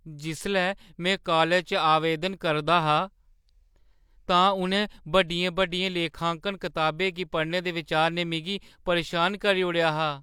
जिसलै में कालज च आवेदन करा 'रदा हा तां उ'नें बड्डियें-बड्डियें लेखांकन कताबें गी पढ़ने दे बिचार ने मिगी परेशान करी ओड़ेआ हा।